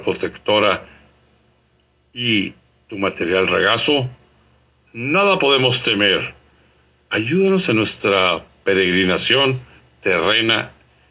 protectora, y tu material regazo, nada podemos temer. Ayúdanos en nuestra peregrinación terrena